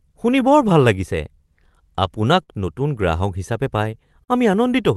শুনি বৰ ভাল লাগিছে! আপোনাক নতুন গ্ৰাহক হিচাপে পাই আমি আনন্দিত